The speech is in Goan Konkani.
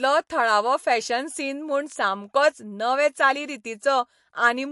थळावो फॅशन सीन म्हूण सामकोच नवे चाली रीतींचो आनी